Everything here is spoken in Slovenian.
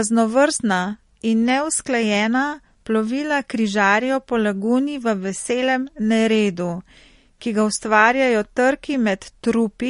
Raznovrstna in neusklajena plovila križarijo po laguni v veselem neredu, ki ga ustvarjajo trki med trupi,